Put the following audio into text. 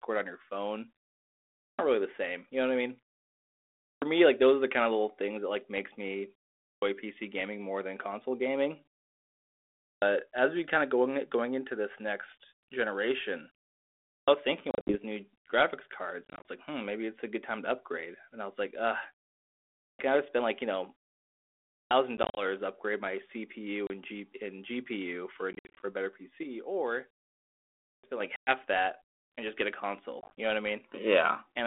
on your phone, not really the same. You know what I mean? me, like those are the kind of little things that like makes me enjoy PC gaming more than console gaming. But as we kind of going going into this next generation, was thinking about these new graphics cards, and I was like, hmm, maybe it's a good time to upgrade. And I was like, uh, can either spend like you know thousand dollars upgrade my CPU and G and GPU for a new for a better PC, or spend like half that and just get a console. You know what I mean? Yeah. And